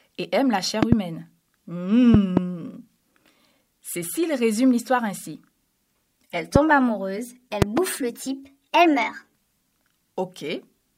et aime la chair humaine. Hmm. Cécile résume l'histoire ainsi. Elle tombe amoureuse, elle bouffe le type, elle meurt. Ok,